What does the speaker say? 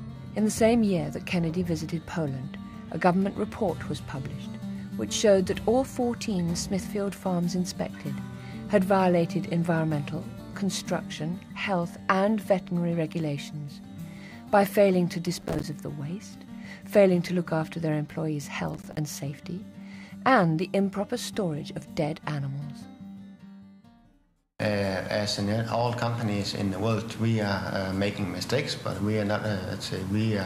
In the same year that Kennedy visited Poland, a government report was published which showed that all 14 Smithfield farms inspected had violated environmental, construction, health, and veterinary regulations by failing to dispose of the waste, failing to look after their employees' health and safety, and the improper storage of dead animals. Uh, as in all companies in the world, we are uh, making mistakes, but we are not, uh, say, we are